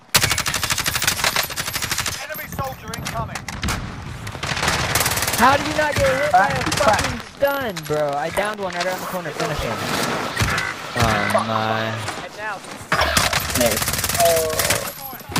How did you not get hit by a fucking stun, bro? I downed one right around the corner, finish him. Oh my. Nice.